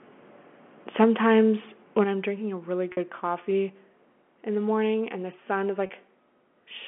sometimes when I'm drinking a really good coffee in the morning and the sun is like